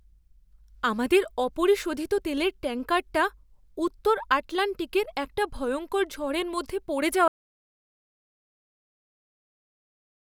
আমাদের অপরিশোধিত তেলের ট্যাঙ্কারটা উত্তর আটলান্টিকের একটা ভয়ঙ্কর ঝড়ের মধ্যে পড়ে যাওয়াতে,